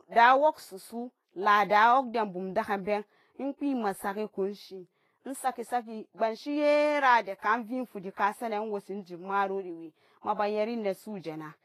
da wogsusu lada wogdan ban dakan ben inpi masakkunshi, isaki saki banshu yera deka vi fudi kasanan iwoshijib marori we maba yerin isujena,